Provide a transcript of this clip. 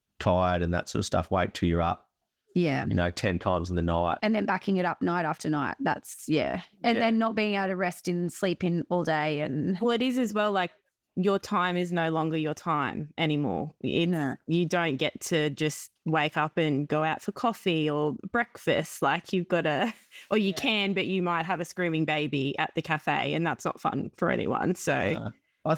tired and that sort of stuff. Wait till you're up. Yeah. You know, 10 times in the night. And then backing it up night after night. That's, yeah. And yeah. then not being able to rest and sleep in all day. And well, it is as well like your time is no longer your time anymore. no. You don't get to just wake up and go out for coffee or breakfast. Like you've got to, or you yeah. can, but you might have a screaming baby at the cafe, and that's not fun for anyone. So uh, I